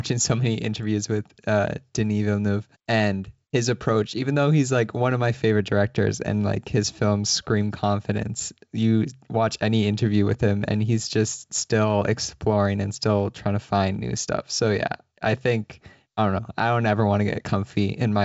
watching so many interviews with uh, Denis Villeneuve, and his approach, even though he's like one of my favorite directors, and like his films scream confidence. You watch any interview with him, and he's just still exploring and still trying to find new stuff. So yeah, I think I don't know. I don't ever want to get comfy in my